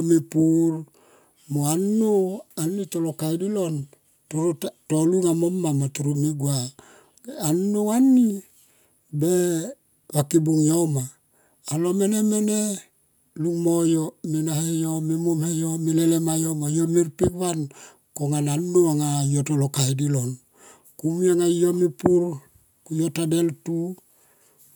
me pun mo anou ani tolo kaidi lon toro ta lunga mo ma mo tore me me gua mo anou ani be vakibung yo ma. Alo mene mene. Lung mo yo mena he yo me mon a yo me lele mayo mo yo me rpek wan kongana a nou anga lo tolo kaidi, lon muianga na a nou anga lo tolo kaidi, lon mui anga yo me pur ta deltu